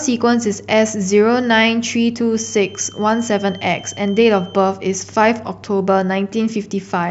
sequence is S zero nine three two six one seven X and date of birth is five October nineteen fifty five